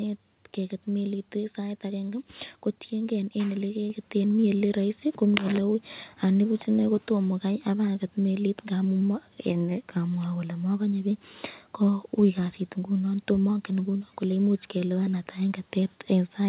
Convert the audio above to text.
keket melit en sait akeng'e kotieng'e en elekeketen, mii elee roisi ko mii elewui anibuch ineei kotomoo kaai ibaket melit, ng'amun mokelee mokonyee beek, ko uii kasit ing'unon ng'amun mongen olee imuch keliban ata ing'unon en sait